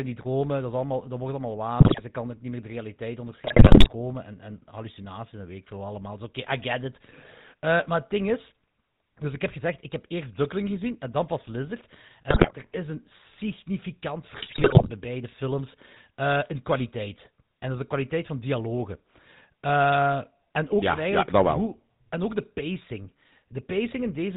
die dromen, dat, is allemaal, dat wordt allemaal wazig. Ze kan ook niet meer de realiteit onderscheiden met dromen en, en hallucinaties en weet ik veel allemaal. Dus oké, I get it. maar het ding is, dus ik heb gezegd, ik heb eerst Duckling gezien en dan pas Lizard. En dus er is een significant verschil bij beide films eh, in kwaliteit. En dat is de kwaliteit van dialogen. Eh, en ook ja, eigenlijk en ook de pacing. De pacing in deze